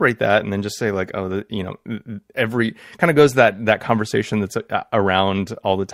that and then just say like oh the, you know every kind of goes that that conversation that's uh, around all the